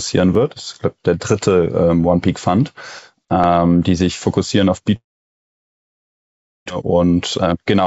fokussieren wird. Das ist glaub, der dritte ähm, One Peak Fund. Ähm, die sich fokussieren auf äh, und äh, genau